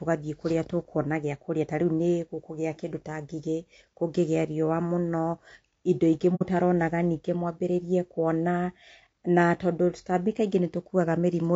tũgathiĩ kũrĩa tũkuona gĩakũrĩa. Nĩ gũkũgĩa kĩndũ ta ngigĩ kũngĩgĩa riũwa mũno, indo ingĩ mũtaronaga mwambĩrĩrie kwona, na tondũ tũtambi kaingĩ nĩ tũkuwaga mĩrimũ-rĩ,